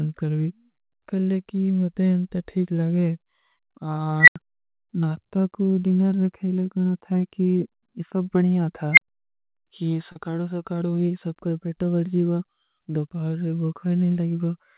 କରଵୀ। କଲେ କୀ ମୁତେ ଅଂତେ ଠୀକ ଲଗେ। ଆର ନାସତା କୋ ଡିନର ରଖାଈଲେ ଗଣ ଥା କୀ ଇସପ ବଣୀଯା ଥା। କୀ ସକାଡୋ ସକାଡୋ ଇସବ କର ପେଟା ବରଜୀବା, ଦୋପାର ଭୂଖାଯ ନହୀଂ ଲଗୀବା।